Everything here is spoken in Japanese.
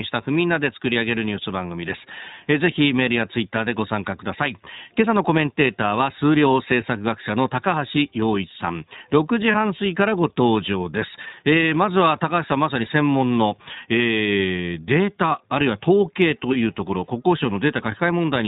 スタッフみんなで作り上げるニュース番組です。えぜひ、メールやツイッターでご参加ください。今朝のコメンテーターは、数量政策学者の高橋洋一さん。6時半過ぎからご登場です。えー、まずは、高橋さん、まさに専門の、えー、データ、あるいは統計というところ、国交省のデータ書き換え問題